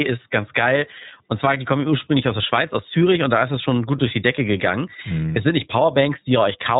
ist ganz geil. Und zwar, die kommen ursprünglich aus der Schweiz, aus Zürich und da ist es schon gut durch die Decke gegangen. Mhm. Es sind nicht Powerbanks, die ihr euch